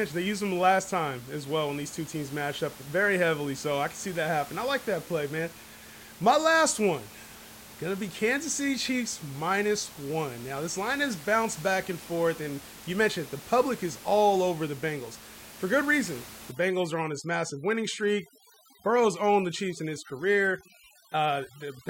mentioned, they used him last time as well when these two teams matched up very heavily. So I can see that happen. I like that play, man. My last one gonna be Kansas City Chiefs minus one. Now this line has bounced back and forth, and you mentioned it, the public is all over the Bengals for good reason. The Bengals are on this massive winning streak. Burrow's owned the Chiefs in his career. Uh, the